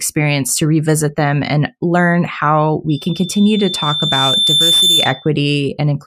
experience to revisit them and learn how we can continue to talk about diversity, equity, and